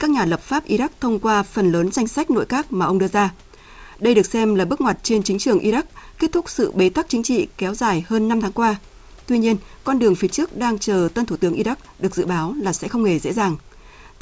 các nhà lập pháp Iraq thông qua phần lớn danh sách nội các mà ông đưa ra. Đây được xem là bước ngoặt trên chính trường Iraq, kết thúc sự bế tắc chính trị kéo dài hơn 5 tháng qua. Tuy nhiên, con đường phía trước đang chờ tân thủ tướng Iraq được dự báo là sẽ không hề dễ dàng –